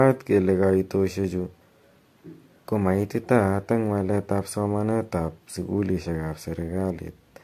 mwaet kele kaitosheju ko maititaat eng walet ab somanet ab sukulishek ab serekali